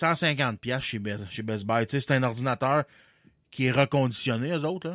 150 pièces chez, Best Buy, tu sais, c'est un ordinateur qui est reconditionné aux autres